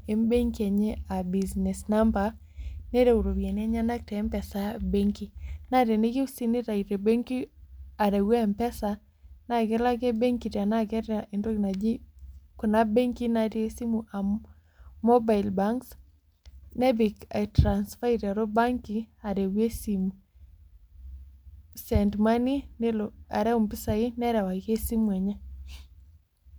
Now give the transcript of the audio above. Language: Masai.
ebenki enye ah business number, nereu iropiyiani enyanak te M-PESA, benki. Naa teneyieu si nitayu tebenki areu M-PESA, naa kelo ake benki tanaa keeta entoki naji kuna benkii natii esimu mobile banks, nepik ai transfer aiteru banking, areu esimu. Send money, nelo areu impisai, nerewaki esimu enye.